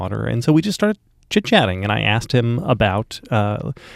daughter. And so we just started chit chatting, and I asked him about uh,